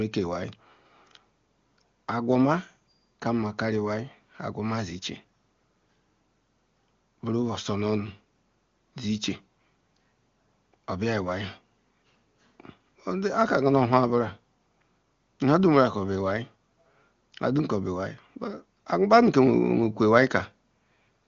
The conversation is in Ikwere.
kpa iwai agwa oma kamma karu iwai agwa oma zi ichie buru osornonu ziejie akaganu oha nbura ha dum kobu iheai egheabadu kowegwu iwai ka